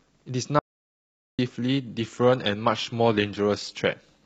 it is now qualitatively different and much more dangerous threat